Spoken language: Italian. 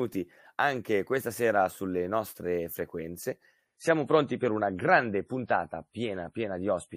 anche questa sera sulle nostre frequenze. Siamo pronti per una grande puntata piena piena di ospiti